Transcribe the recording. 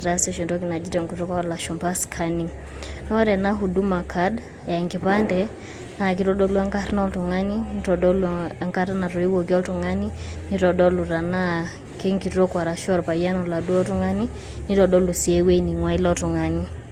kitaasi tentoki naji tenkutuk olashumpa scanning wore ena huduma card naa enkipande naitodolu enkarna oltung'ani wenkata naitowuoki oltung'ani nitodolu tenaa kenkitok arashu oladuo tung'ani nitodolu sii ewueji ning'uaa ilo tung'ani